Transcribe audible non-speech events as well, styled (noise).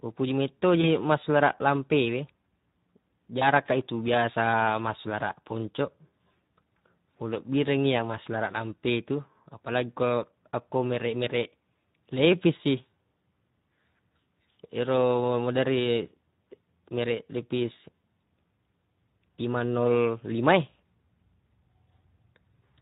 upoji metto je massularaq lampe we jarakka itu biasa massularaq poncoq ulebbirengngi iyyaq massularaq lampe e tu apalagi ko akko mereq-mereq lefis i ero maderri mereq lepis lima nol lima e. (noise)